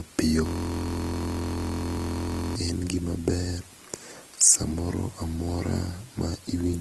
mapiyo en gima ber samoro amora ma iwinjo